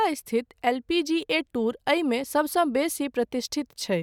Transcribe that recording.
स्थित LPGA tour एहिमे सभसँ बेसी प्रतिष्ठित छै।